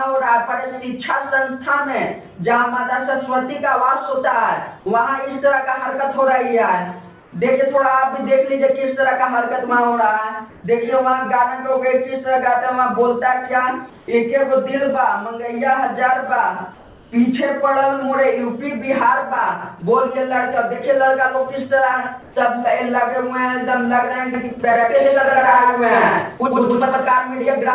हो रहा पर शिक्षा संस्था में जहाँ माता सरस्वती का वास होता है वहाँ इस तरह का हरकत हो रही है देखिए थोड़ा आप भी देख लीजिए किस तरह का हरकत वहाँ हो रहा है देखिए वहाँ गाना को गए किस तरह गाते हैं वहाँ बोलता है क्या एक दिल बा मंगैया हजार बा पीछे पड़ल मोरे यूपी बिहार बा बोल के लड़का देखिए लड़का लोग किस तरह सब लगे हुए हैं एकदम लग रहे हैं कि प्रैक्टिस कर कर आए हुए हैं कुछ कुछ पत्रकार मीडिया